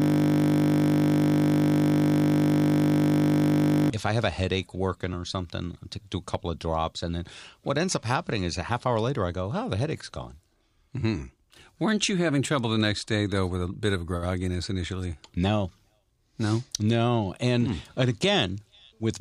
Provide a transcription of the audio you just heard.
if I have a headache working or something, I do a couple of drops, and then what ends up happening is a half hour later, I go, "Oh, the headache's gone." hmm Weren't you having trouble the next day though with a bit of grogginess initially? No, no, no. And, hmm. and again, with